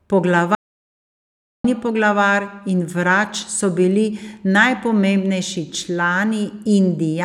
Poglavar, bojni poglavar in vrač so bili najpomembnejši člani